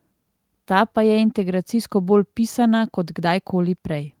Ta pa je integracijsko bolj pisana kot kdajkoli prej.